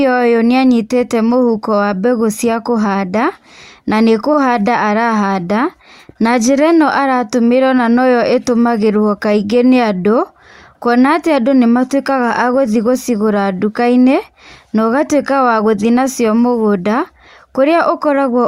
ũyũ nĩ anyitĩte mũhuko wa mbegũ cia kũhanda na nĩ kũhanda arahanda na njĩra ĩno aratũmĩra ona noyo ĩtũmagirwo kaingĩ nĩ andũ kwona atĩ andũ nĩmatũĩkaga agũthiĩ gũcigũra duka-inĩ nogatuĩka wa gũthiĩ nacio mũgũnda, kũrĩa ũkoragwo